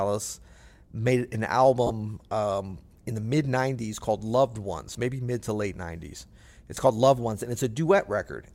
made an album um, in the mid 90s called Loved Ones, maybe mid to late 90s. It's called Loved Ones, and it's a duet record.